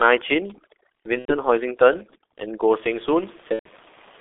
Nai Chin Vincent Hoisington and Goh Heng Soon Sam